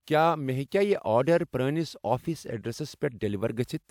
کیٛاہ مےٚ ہیٚکیٛاہ یہِ آرڈر پرٲنِس آفِس ایڑریسس پٮ۪ٹھ ڈیلیوَر گٔژھتھ؟